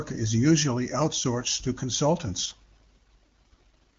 is usually outsourced to consultants.